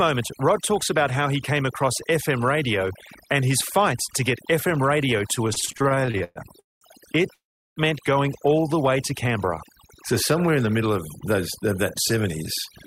moment, Rod talks about how he came across FM radio and his fight to get FM radio to Australia. It meant going all the way to Canberra. So somewhere in the middle of those of that seventies,